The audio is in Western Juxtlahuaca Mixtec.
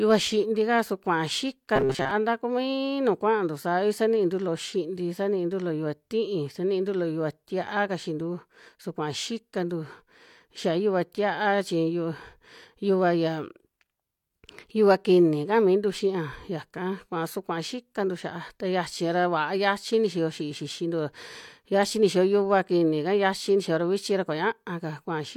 Yuva xiinti'ka su kuaa xikantu xiaa nta kuumi nu kuantu saavi sa niintu loo xinti, sa niintu loo yuva ti'í, sa niintu loo yuva tia'á kaxintu, su kuaa xikantu xiaa yuva tia'á chi yuva, yuva xia yuva kiini kaa mintu xiña yaka kua, su kuaa xikantu xiaa ta xiachi ra va yachi nixiyo xi'í xixintua, yiachi ni xiyo yuva kiinika, yiachi xiniyoa ra vichi kuñaa ka kuaa